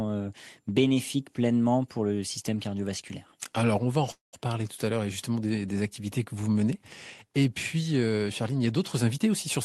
bénéfique pleinement pour le système cardiovasculaire. Alors, on va en reparler tout à l'heure et justement des, activités que vous menez. Et puis, Charline, il y a d'autres invités aussi sur